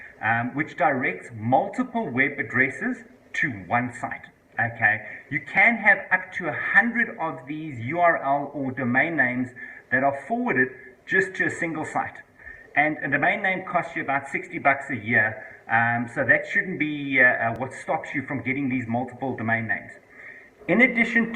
um, which directs multiple web addresses to one site. Okay, you can have up to a hundred of these URL or domain names that are forwarded just to a single site. And a domain name costs you about 60 bucks a year, um, so that shouldn't be uh, uh, what stops you from getting these multiple domain names. In addition